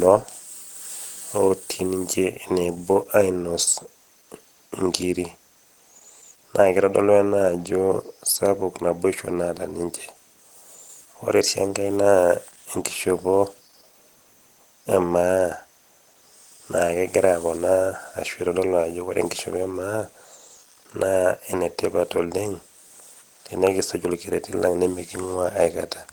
otii ninche enebo ainos inkiri. Na kitodolu ena ajo sapuk naboisho naata ninche. Ore si enkae naa enkishopo emaa, nakegira kuna ashu itodolu ajo ore enkishopo emaa, naa enetipat oleng, tenikisuj orkerrerri lang' nimiking'ua aikata.